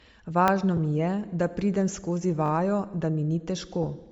Važno mi je, da pridem skozi vajo, da mi ni težko.